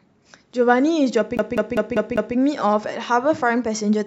Jovani is dropping me off at HarbourFront Passenger